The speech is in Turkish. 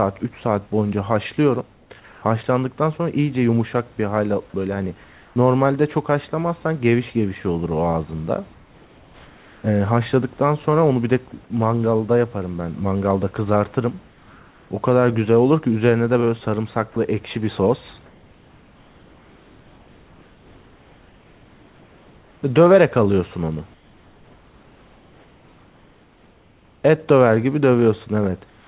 saat 3 saat boyunca haşlıyorum. Haşlandıktan sonra iyice yumuşak bir hale böyle hani normalde çok haşlamazsan geviş geviş olur o ağzında. Ee, haşladıktan sonra onu bir de mangalda yaparım ben. Mangalda kızartırım. O kadar güzel olur ki üzerine de böyle sarımsaklı ekşi bir sos. Döverek alıyorsun onu. Et döver gibi dövüyorsun evet.